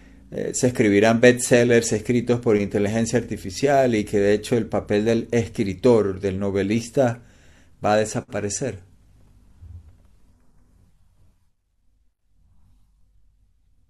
eh, se escribirán bestsellers escritos por inteligencia artificial y que de hecho el papel del escritor, del novelista, va a desaparecer?